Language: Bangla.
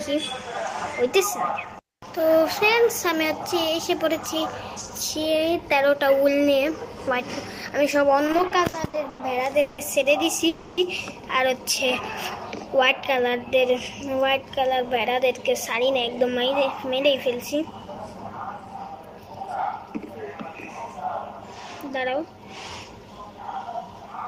রাখি হইতেছে না তো ফ্রেন্ডস আমি হচ্ছে এসে পড়েছি সে তেরোটা উল নিয়ে হোয়াইট আমি সব অন্য কালারের ভেড়াদের ছেড়ে দিছি আর হচ্ছে হোয়াইট কালারদের হোয়াইট কালার ভেড়াদেরকে সারি না একদম মেরে মেরেই ফেলছি দাঁড়াও